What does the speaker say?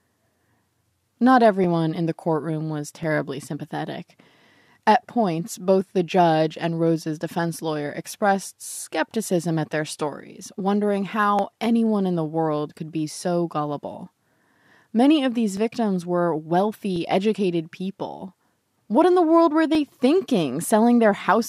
Not everyone in the courtroom was terribly sympathetic. At points, both the judge and Rose's defense lawyer expressed skepticism at their stories, wondering how anyone in the world could be so gullible. Many of these victims were wealthy, educated people what in the world were they thinking? Selling their houses